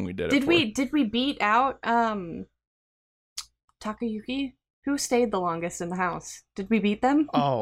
we did. Did we did we beat out um Takayuki? Who stayed the longest in the house? Did we beat them? Oh,